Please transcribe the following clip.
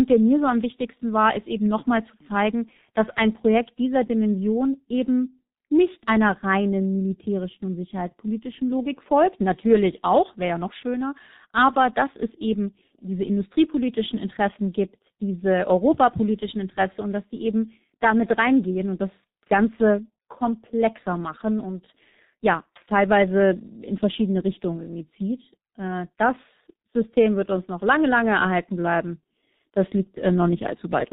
der mir so am wichtigsten war, ist eben nochmal zu zeigen, dass ein Projekt dieser Dimension eben nicht einer reinen militärischen und sicherheitspolitischen Logik folgt. Natürlich auch, wäre ja noch schöner, aber dass es eben diese industriepolitischen Interessen gibt, diese europapolitischen Interessen und dass die eben damit reingehen und das Ganze komplexer machen und ja, teilweise in verschiedene Richtungen irgendwie zieht. Äh, das System wird uns noch lange, lange erhalten bleiben. Das liegt äh, noch nicht allzu bald